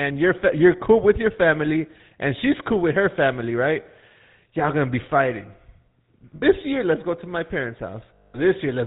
and you're fa- you're cool with your family and she's cool with her family, right? Y'all gonna be fighting. This year, let's go to my parents' house, this year, let's